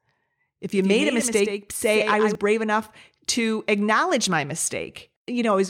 If you made a mistake, say, I was brave enough to acknowledge my mistake. You know, I was